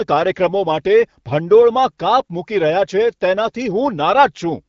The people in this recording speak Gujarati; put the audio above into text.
કાર્યક્રમો માટે ભંડોળમાં કાપ મૂકી રહ્યા છે તેનાથી હું નારાજ છું.